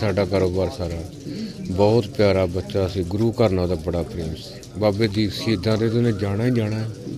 ਸਾਡਾ ਕਾਰੋਬਾਰ ਸਾਰਾ ਬਹੁਤ ਪਿਆਰਾ ਬੱਚਾ ਸੀ ਗੁਰੂ ਘਰ ਨਾਲ ਉਹਦਾ ਬੜਾ ਪ੍ਰੇਮ ਸੀ ਬਾਬੇ ਦੀਪ ਸੀ ਇਦਾਂ ਦੇ ਉਹਨੇ ਜਾਣਾ ਹੀ ਜਾਣਾ